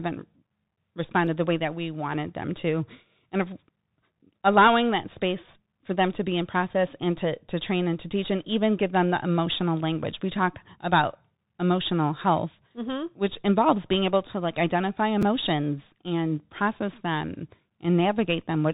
haven't responded the way that we wanted them to. And if allowing that space for them to be in process and to, to train and to teach and even give them the emotional language. We talk about emotional health, mm-hmm. which involves being able to like identify emotions and process them and navigate them. What